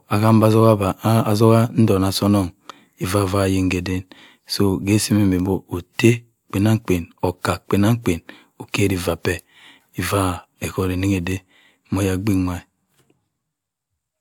abẹnda atzuka edunna so onnong ifa va ayin ka aden so kẹwosi immi bẹẹn bọ otte kpannan kpa okka kpannankpa okari va peẹ ifa ẹuut inna adụ ma ọyabin nwa